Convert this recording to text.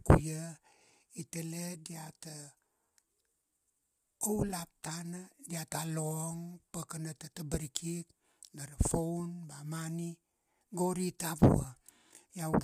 ia, i tale dia ta hold up tana, dia ta long pakana ta tabarikik, na ra phone ba money, gori i tavua. Iau